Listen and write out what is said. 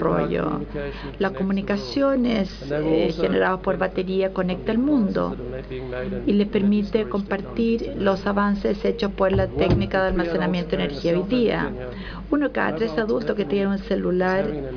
desarrollo. Las comunicaciones generadas por batería conecta el mundo y les permite compartir los avances hechos por la técnica de almacenamiento de energía hoy día. Uno cada tres adultos que tiene un celular